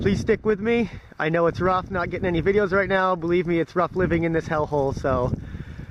please stick with me. I know it's rough not getting any videos right now. Believe me, it's rough living in this hellhole. So